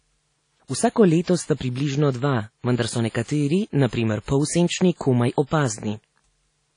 Vsako leto sta približno dva, vendar so nekateri, na primer polsenčni, komaj opazni.